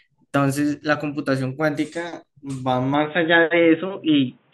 Entonces, la computación cuántica va más allá de eso y